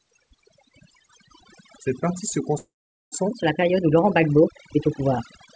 Cette partie se concentre sur la période où Laurent Gbagbo est au pouvoir.